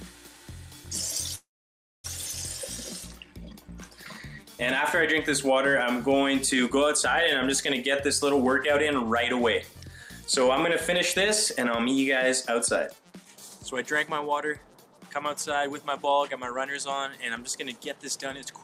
And after I drink this water, I'm going to go outside and I'm just gonna get this little workout in right away. So I'm gonna finish this and I'll meet you guys outside. So I drank my water, come outside with my ball, got my runners on, and I'm just gonna get this done as